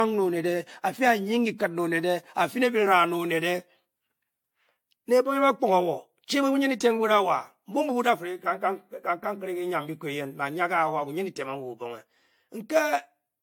afi nyeing kiket ne onet a'fy'né byiváá ne' onet. e ebong kyi ba kpok-o-wo chi bunindidyme ke-bu wa'a. nke